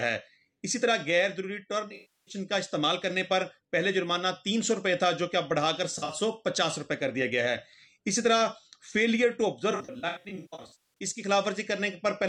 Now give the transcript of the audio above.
है इसी तरह गैर जरूरी टर्न का इस्तेमाल करने पर पहले जुर्माना तीन सौ रुपए था जो कि अब बढ़ाकर सात सौ पचास रुपए कर दिया गया है इसी तरह फेलियर टू ऑब्जर्व लाइटनिंग ऑर्स इसकी खिलाफ वर्जी करने पर पहले